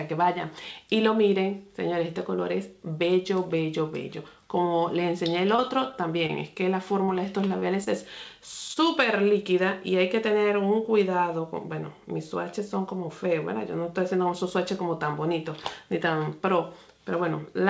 que vayan y lo miren. Señores, este color es bello, bello, bello. Como les enseñé el otro, también es que la fórmula de estos labiales es súper líquida y hay que tener un cuidado. Con, bueno, mis swatches son como feos, Bueno, Yo no estoy haciendo un swatches como tan bonito ni tan pro, pero bueno, la